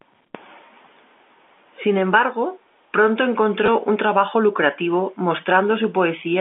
Sin embargo, pronto encontró un trabajo lucrativo mostrando su poesía